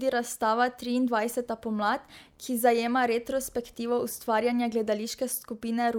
tudi razstava Triindvajseta pomlad, ki zajema retrospektivo ustvarjanja Gledališke skupine